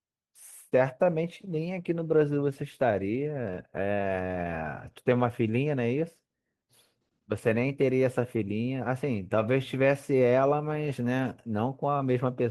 certamente nem aqui no Brasil você estaria. É, tu tem uma filhinha, não é isso? Você nem teria essa filhinha. Assim, talvez tivesse ela, mas né, não com a mesma